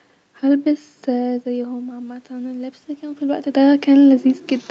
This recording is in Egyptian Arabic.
هلبس زيهم عمتا-اللبس فى الوقت دا كان لذيذ جدا